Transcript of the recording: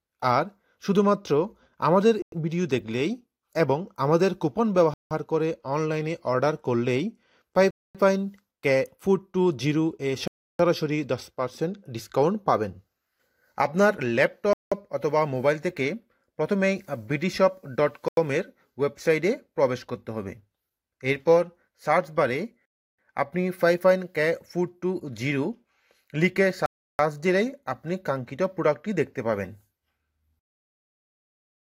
আর শুধুমাত্র আমাদের ভিডিও দেখলেই এবং আমাদের কুপন ব্যবহার করে অনলাইনে অর্ডার করলেই পাইপাইন কে ফুড টু জিরো এ সরাসরি দশ পার্সেন্ট ডিসকাউন্ট পাবেন আপনার ল্যাপটপ অথবা মোবাইল থেকে প্রথমেই বিডিশপ ডট কমের ওয়েবসাইটে প্রবেশ করতে হবে এরপর সার্চ বারে আপনি ফাইফাইন কে ফুড টু জিরো লিখে সার্চ দিলেই আপনি কাঙ্ক্ষিত প্রোডাক্টটি দেখতে পাবেন